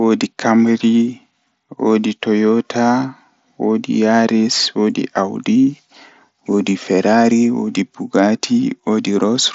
woodi camry, woodi toyota, woodi yaris, woodi audi, woodi ferari, woodi bugatti, woodi roce